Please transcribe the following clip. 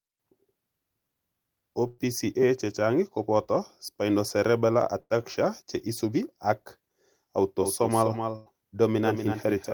OPCA chechng kopoto spinocerebellar ataxia che isupi ak autosomal dominant inheritance.